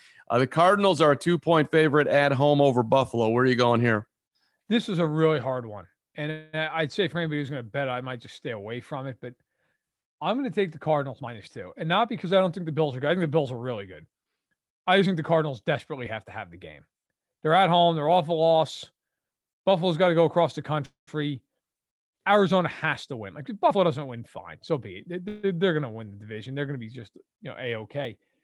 Uh, the Cardinals are a two point favorite at home over Buffalo. Where are you going here? This is a really hard one. And I'd say for anybody who's going to bet, I might just stay away from it. But I'm going to take the Cardinals minus two, and not because I don't think the Bills are good. I think the Bills are really good. I just think the Cardinals desperately have to have the game. They're at home. They're off a loss. Buffalo's got to go across the country. Arizona has to win. Like if Buffalo doesn't win, fine, so be it. They're, going to win the division. They're going to be just you know a okay.